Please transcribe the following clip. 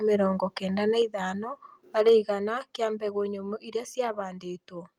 mĩrongo kenda na ĩtano harĩ igana kĩa mbegũ nyũmũ irĩa ciahandĩtwo